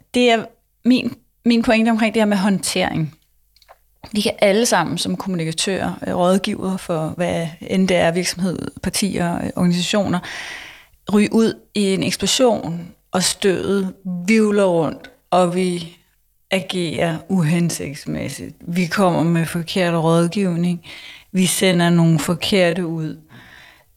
det er min, min pointe omkring det her med håndtering vi kan alle sammen som kommunikatører, øh, rådgiver for hvad end det er, virksomhed, partier, øh, organisationer, ryge ud i en eksplosion, og stødet vivler rundt, og vi agerer uhensigtsmæssigt. Vi kommer med forkert rådgivning, vi sender nogle forkerte ud,